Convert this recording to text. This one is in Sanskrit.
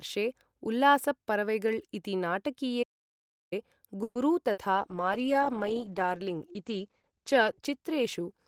वर्षे, उल्लास परवैगळ् इति नाटकीये गुरु तथा मारिया मै डार्लिंग् इति च चित्रेषु